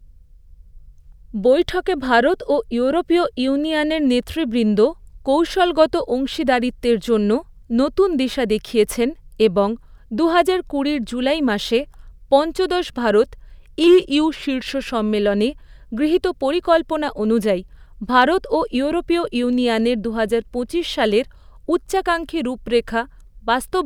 বৈঠকে ভারত ও ইউরোপীয় ইউনিয়নের নেতৃবৃন্দ কৌশলগত অংশীদারিত্বের জন্য নতুন দিশা দেখিয়েছেন এবং দুহাজার কুড়ির জুলাই মাসে পঞ্চদশ ভারত ই.ইউ শীর্ষ সম্মেলনে, গৃহীত পরিকল্পনা অনুযায়ী, ভারত ও ইউরোপীয় ইউনিয়নের দুহাজার পঁচিশ সালের উচ্চাকাঙ্ক্ষী রূপরেখা